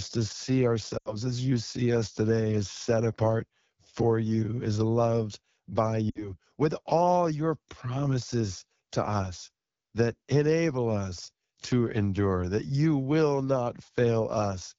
to see ourselves as you see us today, as set apart for you, as loved by you, with all your promises to us that enable us to endure, that you will not fail us